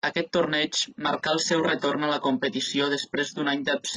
Aquest torneig marcà el seu retorn a la competició després d'un any